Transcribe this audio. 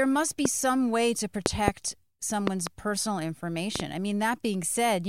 must be some way to protect someone's personal information. I mean, that being said,